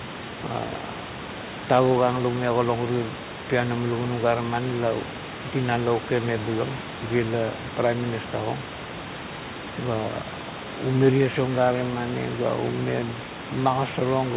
tavuk ang la ume galaong urio pianan ula kanu gare mani la tinan la uke me bulam, irie la prime minister-ong ga ume ties-ong gare mani ga ume inagesarong